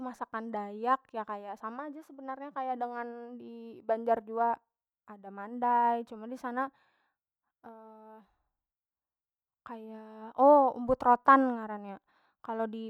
masakan dayak ya kaya sama ja sebenarnya kaya dengan dibanjar jua ada mandai cuma disana kaya umbut rotan ngarannya kalo